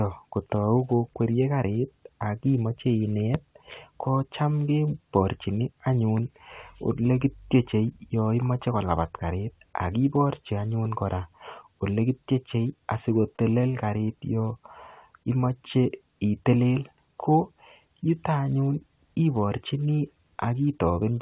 kotau kokwerie karit, akimache inet, kocham keborchin anyun ole kitiechei, yoimeche kolabat karit. Akiborchi anyun kora ole kitieche asikotelel karit yoimache itelel. Ko yutok anyun, iborchini akitobenchini